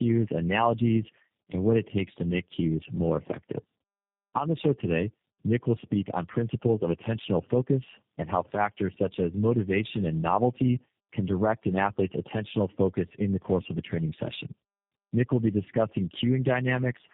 cues, analogies, and what it takes to make cues more effective. On the show today, Nick will speak on principles of attentional focus and how factors such as motivation and novelty can direct an athlete's attentional focus in the course of a training session. Nick will be discussing cueing dynamics,